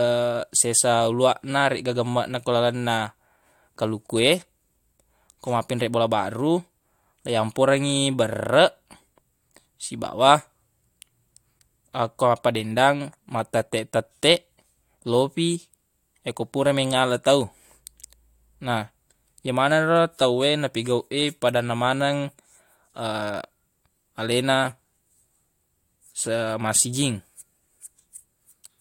sesa luwaq na aregga gemmeq na ko lalenna kaluku e ko mappenreq bola baru yamporengngi berreq sibawa yakko appadendang mattetteq-tetteq lofi yekko pura mengngala tau na yemaneng ro tawwe napigauq i padanna maneng alena semassijing.